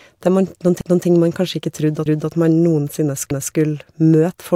Det man noen ting man kanskje ikke trodde, at man noen sinne skulle møte